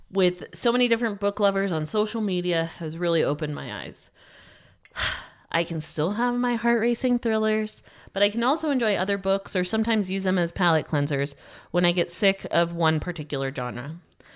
with so many different book lovers on social media has really opened my eyes. I can still have my heart racing thrillers, but I can also enjoy other books or sometimes use them as palate cleansers when I get sick of one particular genre.